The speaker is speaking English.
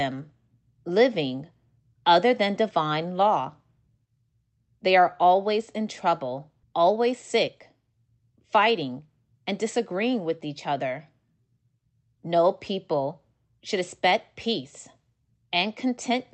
them living other than divine law. They are always in trouble, always sick fighting, and disagreeing with each other. No people should expect peace and contentment